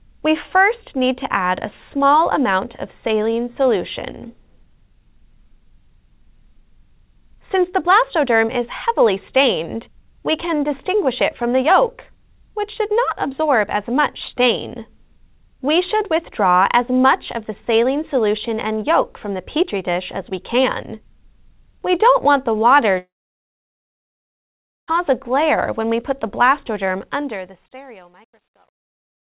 we first need to add a small amount of saline solution. Since the blastoderm is heavily stained, we can distinguish it from the yolk, which should not absorb as much stain. We should withdraw as much of the saline solution and yolk from the Petri dish as we can. We don't want the water cause a glare when we put the blastoderm under the stereo microscope we